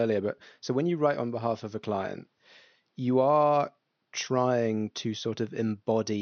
earlier, but so when you write on behalf of a client, you are trying to sort of embody